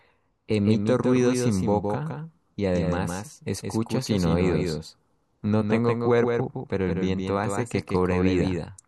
Emito ruido sin boca y además escucho sin oídos. No tengo cuerpo, pero el viento hace que cobre vida.